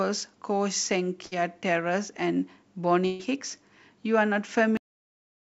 Koh Seng Kiat Terence and Bonny Hicks you are not familiar